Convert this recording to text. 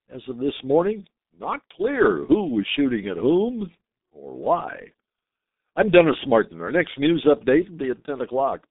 As of this morning, not clear who was shooting at whom or why. I'm Dennis Martin. Our next news update will be at 10 o'clock.